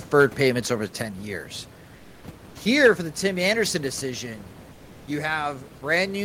deferred payments over 10 years here for the Tim Anderson decision, you have brand